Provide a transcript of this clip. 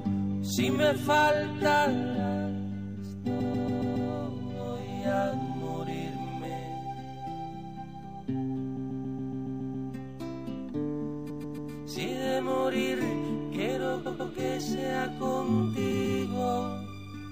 Si me faltas, no voy a morirme. Si de morir quiero que sea contigo.